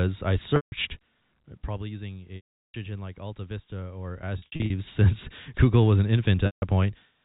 I searched, probably using a engine like Alta Vista or Ask Jeeves, since Google was an infant at that point,